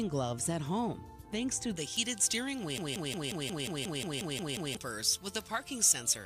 gloves at home thanks to the heated steering wheel. bumpers with the parking sensors.